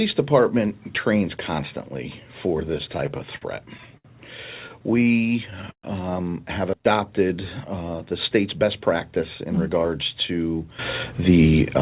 department trains constantly for this type of threat we um, have adopted uh, the state's best practice in mm-hmm. regards to the uh, active